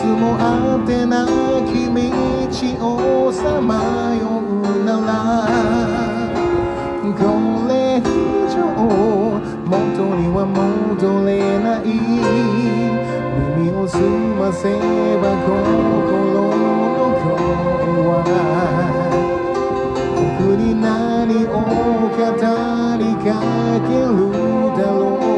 もあてなき道をさまようならこれ以上元には戻れない耳を澄ませば僕に何を語りかけるだろう